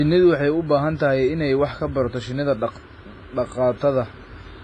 Shinnidu waxay u baahan tahay inay wax ka barato shinida dhaqatada.